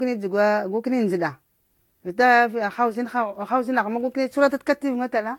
gukəni dzugwa, gu kəni ndzəɗa viti ha uzinha wo, haha uzinagh ma gu kəni cuhurata t’ kativuŋa tala,